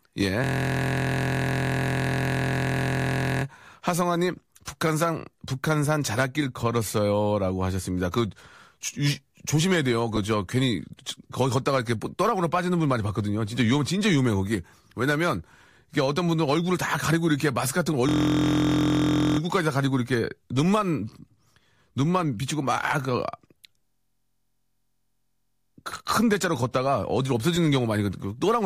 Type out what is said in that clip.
예. 하성아님, 북한산, 북한산 자락길 걸었어요. 라고 하셨습니다. 그, 유, 조심해야 돼요. 그저 괜히 거기 걷다가 이렇게 뭐 떠락으로 빠지는 분 많이 봤거든요. 진짜 위험, 진짜 위험해 거기. 왜냐면 하 이게 어떤 분들 은 얼굴을 다 가리고 이렇게 마스크 같은 얼굴까지 다 가리고 이렇게 눈만 눈만 비추고 막큰 그 대자로 걷다가 어디로 없어지는 경우 많이 그 또랑으로